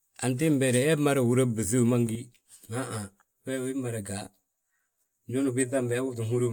Antiimbi he, hee mmada húri blúŧi wi ma ngíyi, haahaŋ, we wii mmada gaa. Winooni ubiiŧa be uu tti mmada húri wi